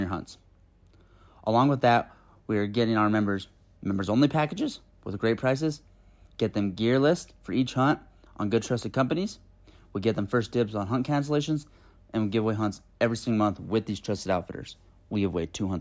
your hunts. Along with that, we are getting our members members only packages with great prices. Get them gear list for each hunt on good trusted companies. We get them first dibs on hunt cancellations and we give away hunts every single month with these trusted outfitters. We give away two hunts